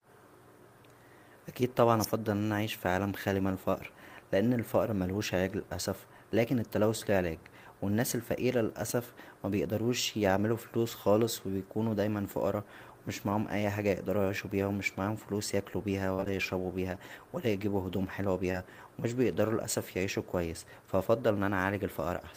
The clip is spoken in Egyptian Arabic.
اكيد طبعا افضل ان انا اعيش فى عالم خالى من الفقر لان الفقر ملهوش علاج للاسف لكن التلوث ليه علاج و الناس الفقيره للاسف مبيقدروش يعملو فلوس خالص و بيكونو دايما فقراء مش معاهم اى حاجه يقدرو يعيشو بيها و مش معاهم فلوس ياكلو بيها ولا يشربو بيها ولا يجيبو هدوم حلوه بيها ومش بيقدرو للاسف يعيشو كويس فا هفضل ان انا اعالج الفقر احسن